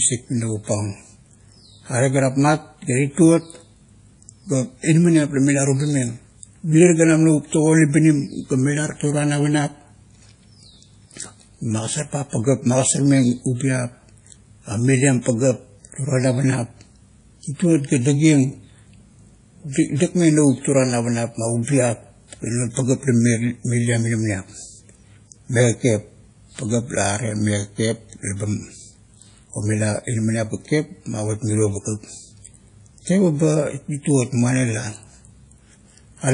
misikk navup paun. Are ga rapmat, ga tituot, ga inaminiap la melar ubimeng. Mirier ganam navup togo libinim, ga melar toruan navanap, magasarpang pagap, magasar-meng ubiap, meliam pagap toruan navanap. Tituot ga dakieng, dakmeng navup toruan navanap ma ubiap, ga non pagap la meliam inaminiap, me kakep mavat mrio pagap. Tevaba tituot muana la,